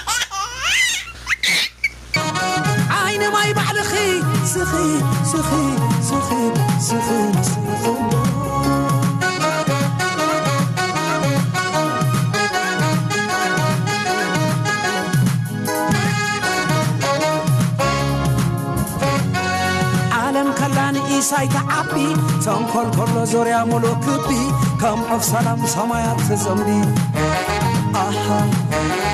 ሳይተዓቢ ተንኰል ከሎ ዙርያ ሙሉእ ክቢ ከም ዑፍ ሰላም ሰማያት ትዘምሪ ኣሃ